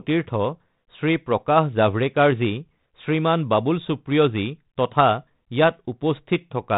সতীৰ্থ শ্ৰী প্ৰকাশ জাভড়েকাৰ জী শ্ৰীমান বাবুল সুপ্ৰিঅ জী তথা ইয়াত উপস্থিত থকা